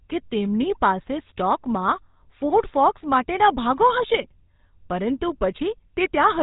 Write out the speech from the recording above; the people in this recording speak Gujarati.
કે તેમની પાસે સ્ટોકમાં ફોર્ડ ફોકસ માટેના ભાગો હશે પરંતુ પછી તે ત્યાં